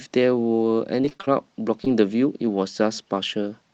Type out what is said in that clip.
there were any cloud blocking the view it was just partial